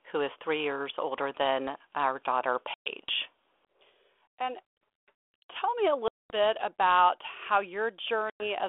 who is three years older than our daughter Paige. And tell me a little bit about how your journey as